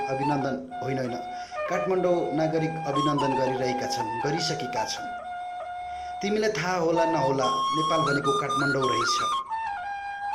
अभिनन्दन होइन होइन काठमाडौँ नागरिक अभिनन्दन गरिरहेका छन् गरिसकेका छन् तिमीलाई थाहा होला नहोला नेपाल भनेको काठमाडौँ रहेछ